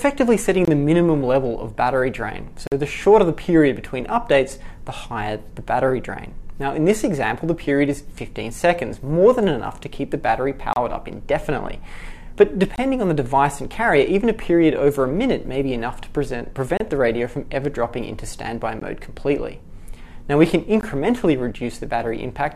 effectively setting the minimum level of battery drain. So the shorter the period between updates, the higher the battery drain. Now in this example, the period is 15 seconds, more than enough to keep the battery powered up indefinitely. But depending on the device and carrier, even a period over a minute may be enough to present, prevent the radio from ever dropping into standby mode completely. Now we can incrementally reduce the battery impact